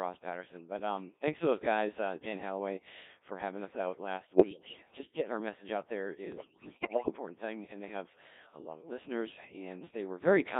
Ross Patterson. But um, thanks to those guys, uh, Dan Halloway, for having us out last week. Just getting our message out there is is the most important thing, and they have a lot of listeners, and they were very